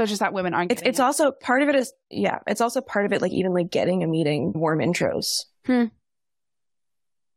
it's just that women aren't. It's, it's it. also part of it is yeah. It's also part of it like even like getting a meeting. warm intros. Hmm